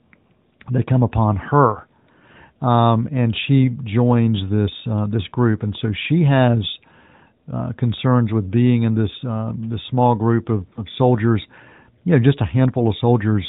they come upon her. Um, and she joins this uh, this group, and so she has uh, concerns with being in this uh, this small group of, of soldiers, you know, just a handful of soldiers,